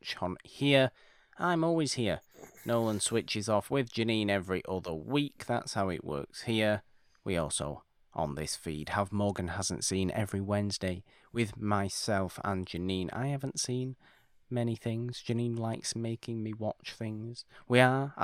on here. I'm always here. Nolan switches off with Janine every other week. That's how it works here. We also on this feed have Morgan hasn't seen every Wednesday with myself and Janine. I haven't seen many things. Janine likes making me watch things. We are,